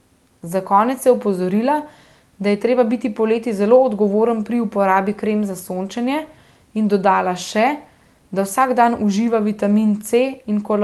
Za konec je opozorila, da je treba biti poleti zelo odgovoren pri uporabi krem za sončenje, in dodala še, da vsak dan uživa vitamin C in